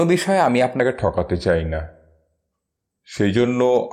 বিষয়ে আমি আপনাকে ঠকাতে চাই না সেই জন্য